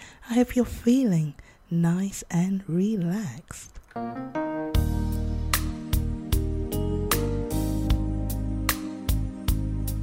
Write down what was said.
I hope you're feeling nice and relaxed.